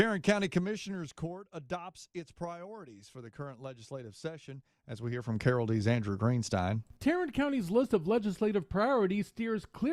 Tarrant County Commissioner's Court adopts its priorities for the current legislative session, as we hear from KRLD's Andrew Greenstein. Tarrant County's list of legislative priorities steers clear